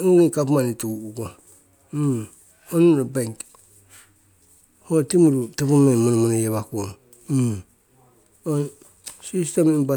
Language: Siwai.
ongi gapmani tuu'kong onungno benki. ho timuru topo meng monmono yewakung. Ong system impa